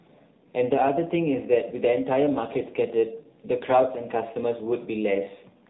and the other thing is that with the entire market scattered the crowds and customers will be less